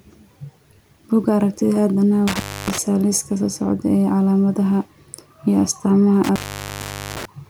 Bugaa aragtida aDdanaha bixisaa liiska soo socda ee calaamadaha iyo astaamaha